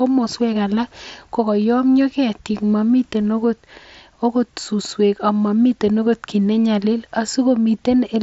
komoswek alak ko koyomyo ketit momiten okot suswek amomiten okot kit nenyali asikomite